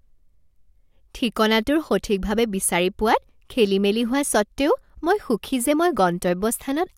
ঠিকনাটোৰ সঠিকভাৱে বিচাৰি পোৱাত খেলিমেলি হোৱা সত্ত্বেও মই সুখী যে মই গন্তব্যস্থানত